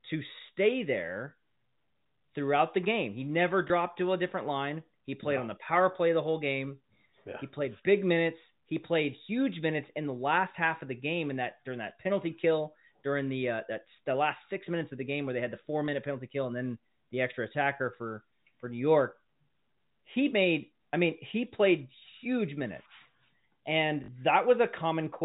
to stay there throughout the game. He never dropped to a different line. He played yeah. on the power play the whole game. Yeah. He played big minutes. He played huge minutes in the last half of the game, and that during that penalty kill, during the uh, that's the last six minutes of the game where they had the four minute penalty kill, and then the extra attacker for for New York. He made. I mean, he played huge minutes. And that was a common